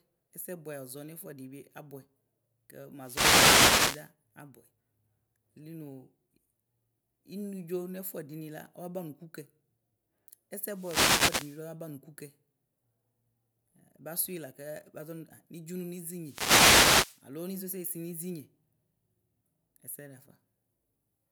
ɛsɛbʋɛ ɔzɔ nʋ ɛfʋɛdinibi abʋɛ mazɔ nʋ ɛfʋadini bila abʋɛ ayilienʋ inʋdzo nɛfʋadini la ɔmaba nʋ ʋkʋkɛ ɛsɛbʋɛ ɔzɔ nʋ ɛfʋɛdini ɔmabanʋ ʋkʋkɛ, ɛbasʋyi laka ɛbazɔnʋ nidzʋnʋ nizinye, alo nizɔ ɛsɛsisi nizinye, ɛsɛ lafa.